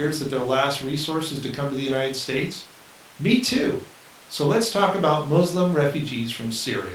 that their last resource is to come to the United States? Me too. So let's talk about Muslim refugees from Syria.